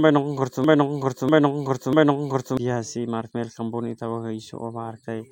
biyaha si maarey company itagga hayso. Oo maareyta